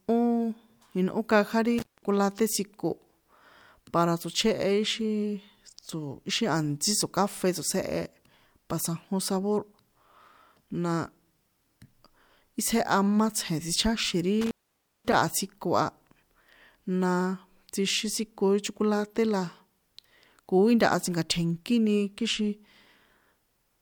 inꞌó kaja ri chokolate tsjiko, para tsochjéhe íxi tso̱ íxi a̱ntsí tso̱káfe tsotsjehe, pa tsjanjon sabor, naa, itsjeha má tsje̱n tsicháxi̱n táha tsjiko a, na- a, tsjixin tsjiko ri chokolate la, koí ntaha tsi̱nka̱tje̱nkíni kixin